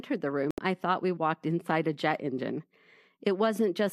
entered the room, I thought we walked inside a jet engine. It wasn't just